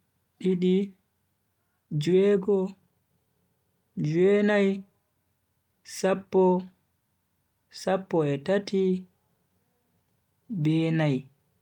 Didi, ju'ego, ju'enai, sappo, sappo e tati be nai.